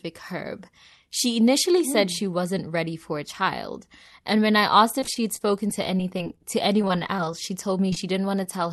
herb. She initially said hmm. she wasn't ready for a child. And when I asked if she had spoken to anything to anyone else, she told me she didn't want to tell